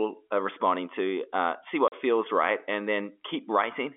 are responding to, uh, see what feels right, and then keep writing